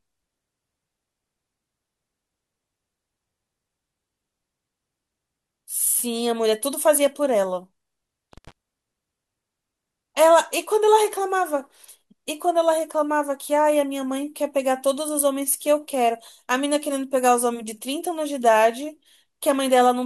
Sim, a mulher tudo fazia por ela. Ela, e quando ela reclamava? E quando ela reclamava que, ai, a minha mãe quer pegar todos os homens que eu quero. A mina querendo pegar os homens de 30 anos de idade, que a mãe dela não